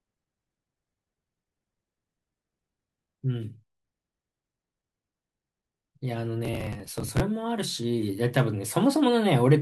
うん。いや、あのね、そう、それもあるし、で、多分ね、そもそものね、俺っ